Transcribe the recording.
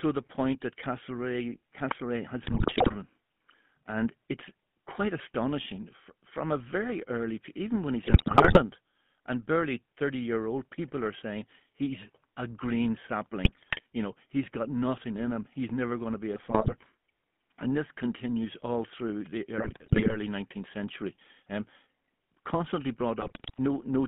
the point that Castlereagh, Castlereagh has no children. And it's quite astonishing from a very early, even when he's in Ireland, and barely 30 year old people are saying he's a green sapling. You know, he's got nothing in him. He's never going to be a father. And this continues all through the early, the early 19th century. Um, constantly brought up no, no